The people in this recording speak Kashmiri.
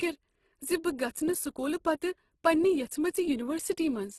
ز بہٕ گژھہٕ نہٕ سکولہٕ پتہٕ پننہ یژھِمٕژِ یونیورسٹی منٛز ۔